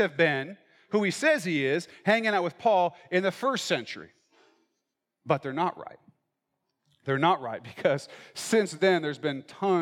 have been who he says he is hanging out with Paul in the first century. But they're not right. They're not right because since then there's been tons